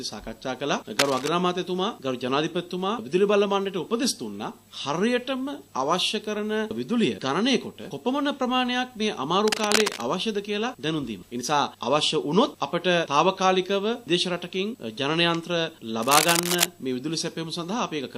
සාකච්ඡා කළා ගරු අග්‍රාමාත්‍යතුමා ගරු ජනාධිපතිතුමා විදුලි බල මණ්ඩලයට උපදෙස් දුන්නා හරියටම අවශ්‍ය කරන විදුලිය ගණනය කොට කොපමණ ප්‍රමාණයක් මේ අමාරු කාලේ අවශ්‍යද කියලා දැනුම් දීම. ඒ නිසා අවශ්‍ය වුණොත් අපට తాවකාලිකව දේශ රටකින් ජනනයන්ත්‍ර ලබා ගන්න මේ විදුලි සැපයීම සඳහා අපි ඒක